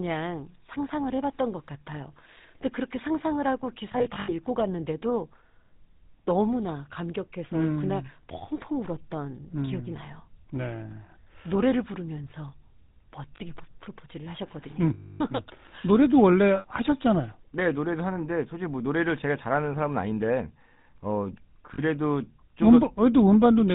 그냥 상상을 해봤던 것 같아요. 근데 그렇게 상상을 하고 기사를 다 읽고 갔는데도 너무나 감격해서 음. 그날 펑펑 울었던 음. 기억이 나요. 네. 노래를 부르면서 멋지게 프로포즈를 하셨거든요. 음, 노래도 원래 하셨잖아요. 네, 노래도 하는데 솔직히 뭐 노래를 제가 잘하는 사람은 아닌데 어 그래도 좀더 원도음반도 내고